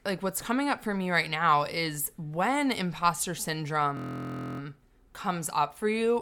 like what's coming up for me right now is when imposter syndrome comes up for you,